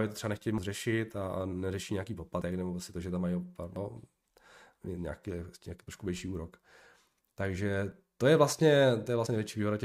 to třeba nechtějí moc řešit a neřeší nějaký poplatek nebo vlastně to, že tam mají jo, nějaký, nějaký trošku větší úrok. Takže to je vlastně, to je vlastně největší výhoda těch